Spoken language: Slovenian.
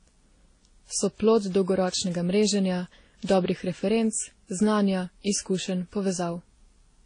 So plod dolgoročnega mreženja, dobrih referenc, znanja, izkušenj, povezav.